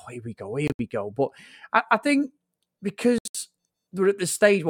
here we go here we go but I, I think because we're at the stage where